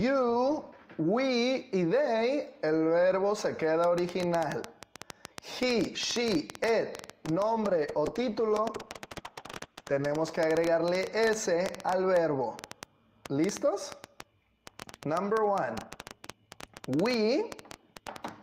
you, we y they. El verbo se queda original. He, she, it, nombre o título. Tenemos que agregarle S al verbo. ¿Listos? Number one, we,